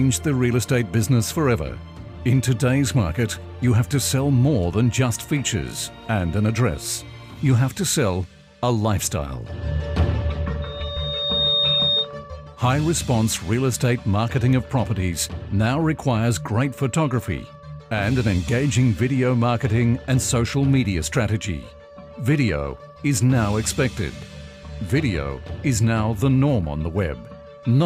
the real estate business forever. In today's market, you have to sell more than just features and an address. You have to sell a lifestyle. High response real estate marketing of properties now requires great photography and an engaging video marketing and social media strategy. Video is now expected. Video is now the norm on the web, not